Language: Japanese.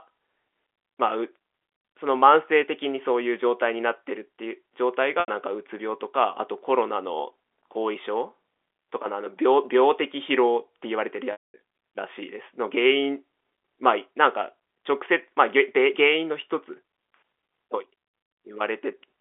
まあ、うその慢性的にそういう状態になってるっていう状態が、なんかうつ病とか、あとコロナの後遺症とかの、あの病、病的疲労って言われてるやつらしいです。の原因、まあ、なんか直接、まあ、げべ原因の一つと言われて